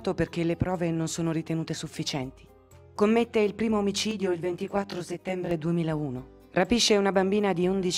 perché le prove non sono ritenute sufficienti. Commette il primo omicidio il 24 settembre 2001. Rapisce una bambina di 11